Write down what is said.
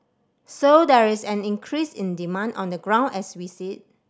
so there is an increase in demand on the ground as we see